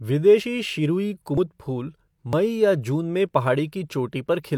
विदेशी शिरुई कुमुद फूल मई या जून में पहाड़ी की चोटी पर